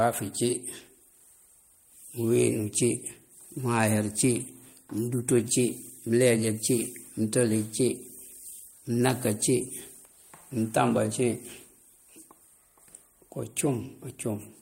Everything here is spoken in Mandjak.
mëwáafí cí, mëwíinú cí, mëwáayal cí, mëduto cí, mëleej ací, mëţëli cí, mënak ací, mëntamb ací, kocum kocum.